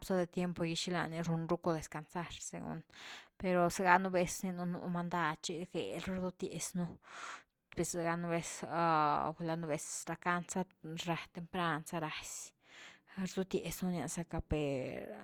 de tiempo gy xilani run rucku descansar según pero sega nú vez rninu nú mandad chi gel ru rdutiaz nú, pues sega npu ve, gula nú vez rackan za rack tempran za razi, rdutias nú rnia zacka per